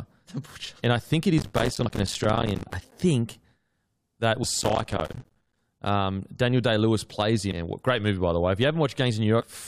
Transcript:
The butcher. And I think it is based on like an Australian. I think that psycho. Um, Daniel Day Lewis plays him. And what great movie, by the way. If you haven't watched Gangs in New York,